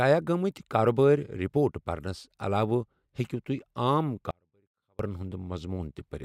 شایع گٔمٕت کارٕبٲرۍ رِپورٹ پرنَس علاوٕ ہیکِو تُہۍ عام خبرَن ہنٛد مَضموٗن تہِ